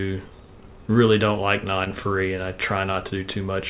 really don't like non free, and I try not to do too much